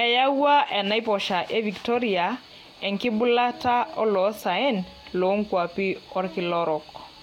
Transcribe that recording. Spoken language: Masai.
Eyawua enaiposha e Victoria enkibulata oloosaen loonkwapi olkila orok.